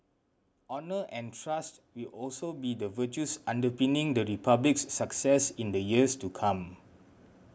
honour and trust will also be the virtues underpinning the Republic's success in the years to come